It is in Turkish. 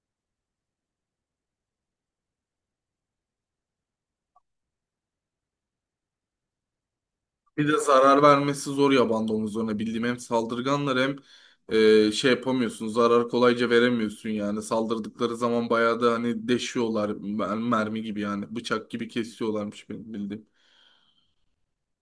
Bir de zarar vermesi zor yaban domuzlarına. Bildiğim hem saldırganlar hem e, şey yapamıyorsun. Zarar kolayca veremiyorsun yani. Saldırdıkları zaman bayağı da hani deşiyorlar. mer- Mermi gibi yani. Bıçak gibi kesiyorlarmış benim bildiğim.